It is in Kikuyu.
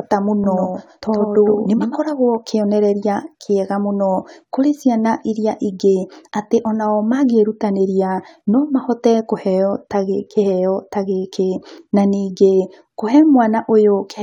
bata mũno. Tondũ nĩ makoragwo kĩonereria kiega mũno kũrĩ ciana irĩa ingĩ, atĩ o nao mangĩrutaneria no mahote kũheo kiheo ta gĩkĩ. Na ningĩ, kũhe mwana ũyũ